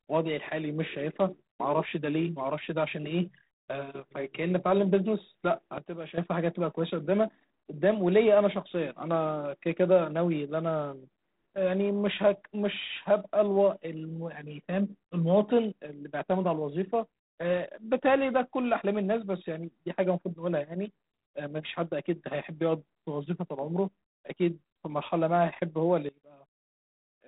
وضعي الحالي مش شايفها ما اعرفش ده ليه ما اعرفش ده عشان ايه آه، فكأن اتعلم بيزنس لا هتبقى شايفها حاجات تبقى كويسه قدامها قدام وليا انا شخصيا انا كده كده ناوي ان انا يعني مش هك مش هبقى الو... الم... يعني فاهم المواطن اللي بيعتمد على الوظيفه آه بالتالي ده كل احلام الناس بس يعني دي حاجه المفروض نقولها يعني آه ما فيش حد اكيد هيحب يقعد في وظيفه طول عمره اكيد في مرحله ما هيحب هو اللي يبقى